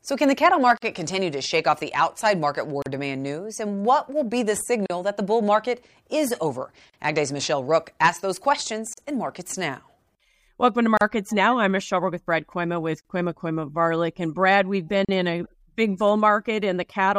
So can the cattle market continue to shake off the outside market war demand news? And what will be the signal that the bull market is over? Agday's Michelle Rook asked those questions in Markets Now. Welcome to Markets Now. I'm Michelle Rook with Brad Kooima with Kooima Kooima Varilek. And Brad, we've been in a big bull market in the cattle